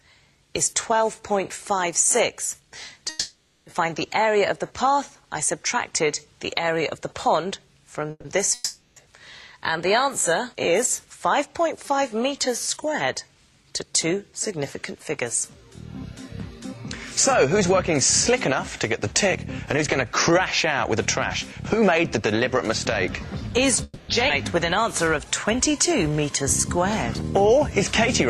is 12.56. To find the area of the path, I subtracted the area of the pond from this And the answer is 5.5 metres squared to two significant figures. So, who's working slick enough to get the tick and who's going to crash out with the trash? Who made the deliberate mistake? Is Jamie right with an answer of 22 metres squared? Or is Katie